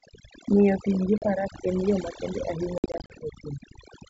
Ng'iyo thim gi Faras en yo makende ahinya mar ng'iyo thim.